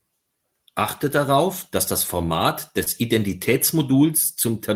Achte darauf, dass das Format des Identitätsmoduls zum